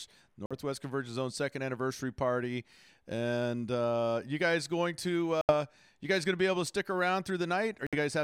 Northwest Convergence Zone second anniversary party. And uh, you guys going to uh, you guys going to be able to stick around through the night or guys have